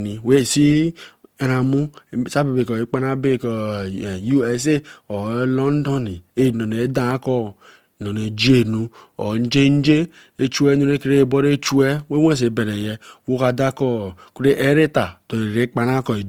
ra see ra aramu Kabeko a Kraran abe ker USA or LONDON ni enuna danker nneneji anu arnjenje chu anu ora rake chuey ra wenso bereye oka dan Ker Kure ereta doriyen kparan ke